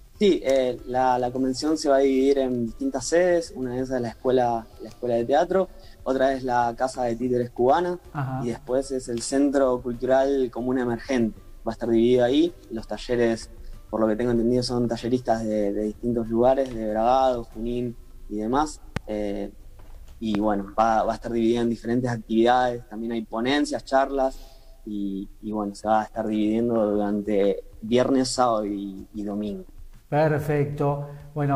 Sí, eh, la, convención se va a dividir en distintas sedes, una de esas es la escuela, la escuela de teatro, otra es la Casa de Títeres Cubana y después es el Centro Cultural Común Emergente. Va a estar dividido ahí, los talleres, por lo que tengo entendido, son talleristas de, distintos lugares, de Bragado, Junín y demás. Eh, y bueno, va, a estar dividido en diferentes actividades, también hay ponencias, charlas, y, bueno, se va a estar dividiendo durante viernes, sábado y, y domingo. Perfecto. Bueno,